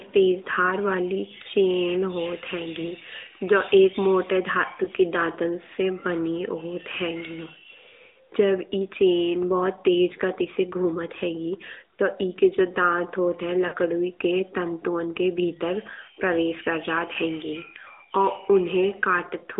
तेज धार वाली चैन होत हैगी। जो एक मोटी धातु के दांतन से बनी होत हैगी। जब ई चैन बहुत गति से घुमत हैगी तो एके जो दांत होत है लकड़ी के तंतुअन के भीतर प्रवेश कर जात हेगी। और उन्हे काटत